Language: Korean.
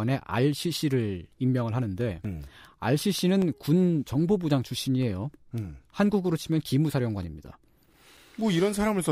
RCC를 임명을 하는데 음. RCC는 군 정보부장 출신이에요. 음. 한국으로 치면 기무사령관입니다. 뭐 이런 사람을